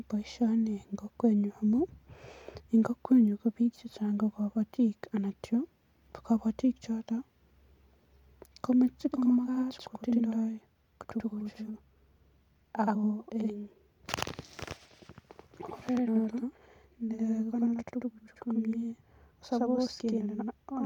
boisioni eng kokwenyun amun eng kokwenyun ko biik chechang ko kabatik akityo kabatik choto komakat kotindoi tuguchu ako eng oret noto ne kakikonor tuguchu komnye suppose kendeno on